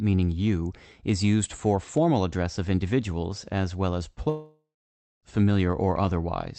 meaning you, is used for formal address of individuals as well as plural familiar or otherwise